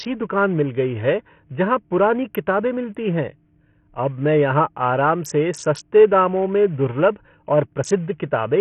दुकान मिल गई है जहां पुरानी किताबें मिलती हैं। अब मैं यहां आराम से सस्ते दामों में दुर्लभ और प्रसिद्ध किताबें